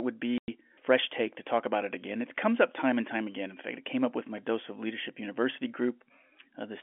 would be fresh take to talk about it again. It comes up time and time again. In fact, it came up with my Dose of Leadership University group uh, this